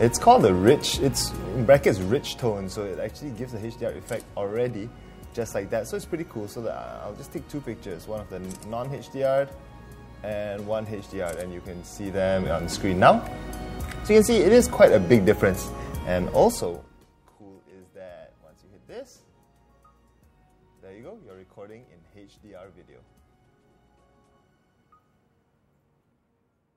It's called the rich, it's in brackets rich tone, so it actually gives the HDR effect already just like that. So it's pretty cool. So I'll just take two pictures, one of the non-HDR and one HDR, and you can see them on the screen now. So you can see it is quite a big difference. And also cool is that once you hit this, there you go, you're recording in HDR video.